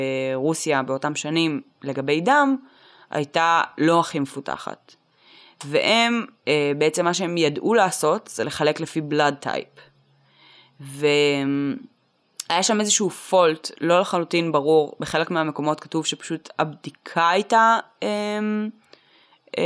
ברוסיה באותם שנים לגבי דם, הייתה לא הכי מפותחת. והם, בעצם מה שהם ידעו לעשות זה לחלק לפי בלאד טייפ. והיה שם איזשהו פולט, לא לחלוטין ברור, בחלק מהמקומות כתוב שפשוט הבדיקה הייתה אמ,